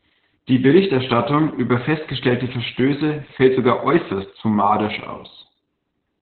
Die Berichterstattung über festgestellte Verstöße fällt sogar äußerst summarisch aus.